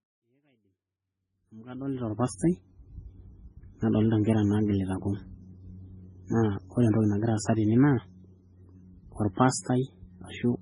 Ee kaidim amu kadolita orpastai, nadolita inkera nagilita kung' naa kore entoki nagira aasa tene naa orpastai ashu